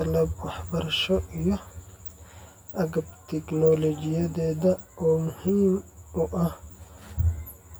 qalab waxbarasho iyo agab tiknoolajiyadeed oo muhiim